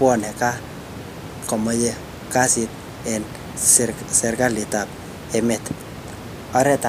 bwone kaa komoe kasit en serkalit, oret